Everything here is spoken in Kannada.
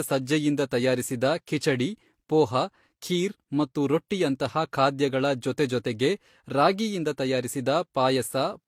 ಸಜ್ಜೆಯಿಂದ ತಯಾರಿಸಿದ ಖಿಚಡಿ, ಪೋಹಾ, ಖೀರ್ ಮತ್ತು ರೊಟ್ಟಿಯಂತಹ ಖಾದ್ಯಗಳ ಜೊತೆ ಜೊತೆಗೆ ರಾಗಿಯಿಂದ ತಯಾರಿಸಿದ ಪಾಯಸ,